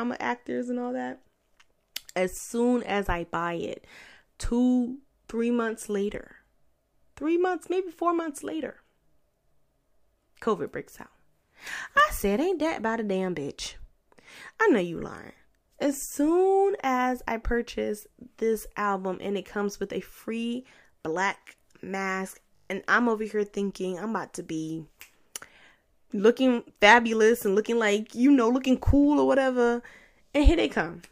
actors and all that. As soon as I buy it, two three months later, three months maybe four months later, COVID breaks out. I said, ain't that about a damn bitch. I know you lying. As soon as I purchase this album and it comes with a free black mask, and I'm over here thinking I'm about to be looking fabulous and looking like, you know, looking cool or whatever. And here they come.